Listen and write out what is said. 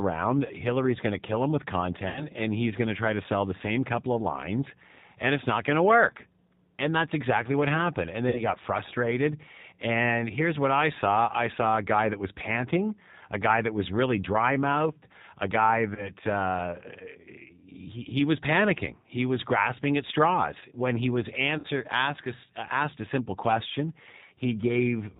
around, Hillary's going to kill him with content, and he's going to try to sell the same couple of lines, and it's not going to work. And that's exactly what happened. And then got frustrated. And here's what I saw I saw a guy that was panting, a guy that was really dry mouthed, a guy that, uh, he, he was panicking. He was grasping at straws. When he was answer, ask a, asked a simple question, he gave